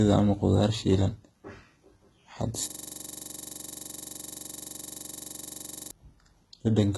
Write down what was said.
qudaar shiilan waxaad